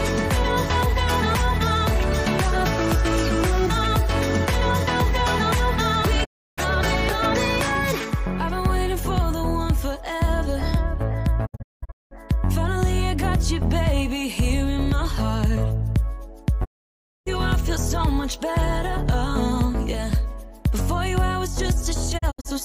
much better, oh yeah Before you I was just a shell, so